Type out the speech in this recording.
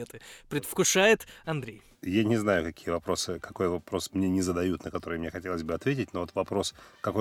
Предвкушает Андрей. Я не знаю, какие вопросы, какой вопрос мне не задают, на который мне хотелось бы ответить, но вот вопрос, какой